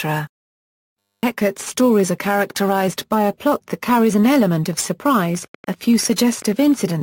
Pottekkatt's stories are characterized by a plot that carries an element of surprise, a few suggestive incidences